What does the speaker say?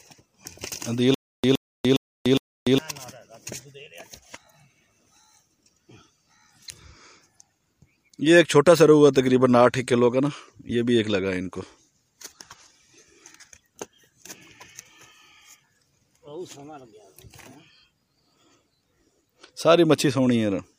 अदील ये एक छोटा सर हुआ तकरीबन आठ एक किलो का ना ये भी एक लगा इनको सारी मच्छी सोनी है